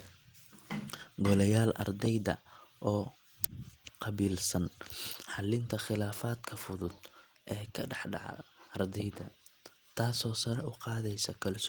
goleyaal ardayeed oo u qaabilsan xallinta khilaafaadka fudud ee ka dhex dhaca ardayda, taasoo sare u qaadaysa